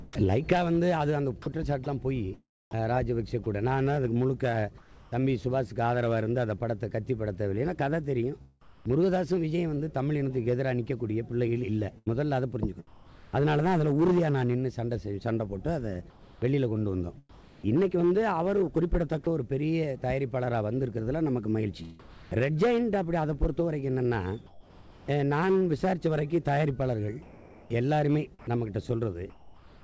Lyca வந்து அது அந்த குற்றச்சாட்டுலாம் போய் ராஜபக்சே கூட நான் அதுக்கு முழுக்க தம்பி சுபாஷுக்கு ஆதரவாக இருந்து அந்த படத்தை கத்தி படத்தை வெளியே கதை தெரியும் முருகதாசும் விஜயம் வந்து தமிழ் இனத்துக்கு எதிராக நிற்கக்கூடிய பிள்ளைகள் இல்லை முதல்ல அதை புரிஞ்சுக்கணும் அதனால தான் அதில் உறுதியாக நான் நின்று சண்டை செய் சண்டை போட்டு அதை வெளியில் கொண்டு வந்தோம் இன்றைக்கி வந்து அவர் குறிப்பிடத்தக்க ஒரு பெரிய தயாரிப்பாளராக வந்திருக்கிறதுல நமக்கு மகிழ்ச்சி ரெட் ஜெயின்ட் அப்படி அதை பொறுத்த வரைக்கும் என்னென்னா நான் விசாரித்த வரைக்கும் தயாரிப்பாளர்கள் எல்லாருமே நம்மக்கிட்ட சொல்கிறது